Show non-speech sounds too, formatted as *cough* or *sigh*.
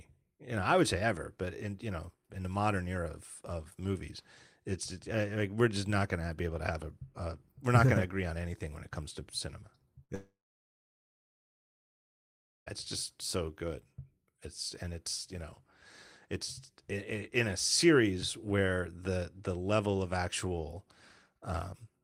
you know, I would say ever, but in you know in the modern era of of movies, it's uh, like we're just not going to be able to have a uh, we're not going *laughs* to agree on anything when it comes to cinema. It's it's just so good. It's and it's you know it's in a series where the the level of actual um,